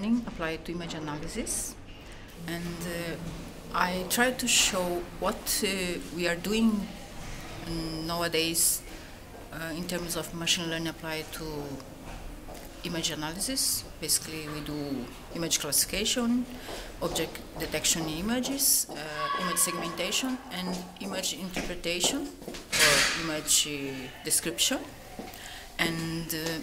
learning applied to image analysis, and uh, I tried to show what uh, we are doing nowadays uh, in terms of machine learning applied to image analysis. Basically, we do image classification, object detection in images, uh, image segmentation, and image interpretation or image uh, description and uh,